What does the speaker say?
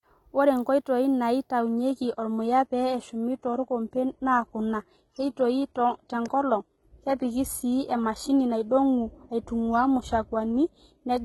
Ore nkoitoi naaitaunyeki ormuya pee eshumi too rkompen naa kuna; keitoi te nkolong', kepiki sii emashini naidong'u aitung'uaa mushakwani,